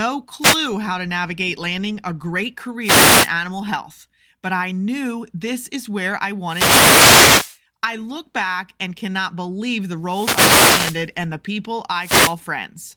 clue how to navigate landing a great career in animal health, but I knew this is where I wanted to be. I look back and cannot believe the roles I've landed and the people I call friends.